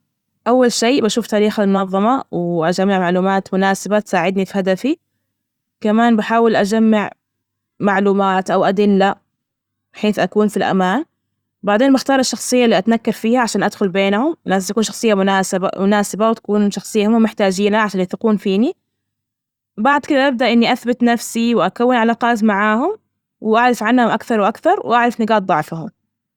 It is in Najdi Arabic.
أول شي بشوف تاريخ المنظمة وأجمع معلومات مناسبة تساعدني في هدفي، كمان بحاول أجمع معلومات أو أدلة بحيث أكون في الأمان بعدين بختار الشخصية اللي أتنكر فيها عشان أدخل بينهم، لازم تكون شخصية مناسبة- مناسبة وتكون شخصية هم محتاجينها عشان يثقون فيني. بعد كذا ابدأ اني اثبت نفسي واكون علاقات معاهم واعرف عنها اكثر واكثر. واعرف نقاط ضعفهم.